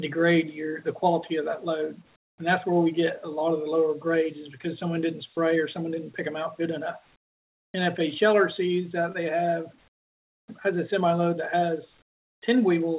degrade your the quality of that load, and that's where we get a lot of the lower grades is because someone didn't spray or someone didn't pick them out good enough. And if a sheller sees that they have has a semi load that has 10 weevils